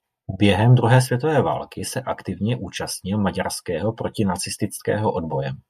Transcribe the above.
Během druhé světové války se aktivně účastnil maďarského protinacistického odboje.